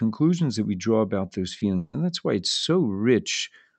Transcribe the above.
conclusions that we draw about those feelings. And that's why it's so rich